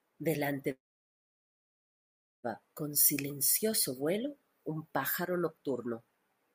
delante con silencioso vuelo , un pájaro nocturno: